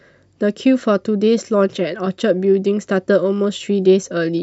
the queue for today's launch at Orchard Building started almost three days early